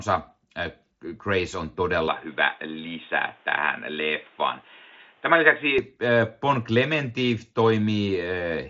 Äh, Grace on todella hyvä lisä tähän leffaan. Tämän lisäksi äh, Bon Clementif toimii äh,